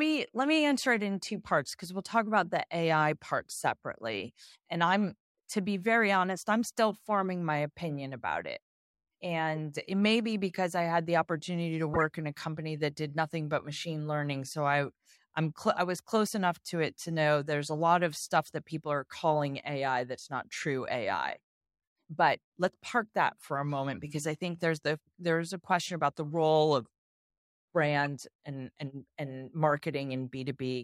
me let me answer it in two parts because we'll talk about the AI part separately. And I'm to be very honest, I'm still forming my opinion about it. And it may be because I had the opportunity to work in a company that did nothing but machine learning. So I, I'm cl- I was close enough to it to know there's a lot of stuff that people are calling AI that's not true AI. But let's park that for a moment because I think there's the there's a question about the role of brand and and and marketing and B2B